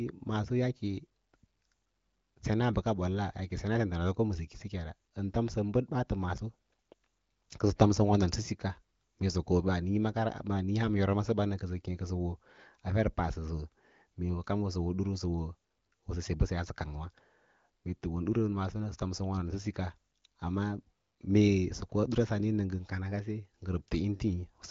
maaso yaake sena bəkake bol yaake yi sena ma kobaa huī pəi sihira sən fom aa sikoo waso kə sə fom wonon sə sika mee ɓaa nǐǐn ham yôrma səɓa nə kəsə kang duru fer pasəsə kam kəsə durwa sə wo ko se mbəsey aa sə kad wa mee sə won duru nə kə sə fom wân sika, amma mee sə ko duraa sani nə ngə kan ngase ngə rəbtə in tíí sə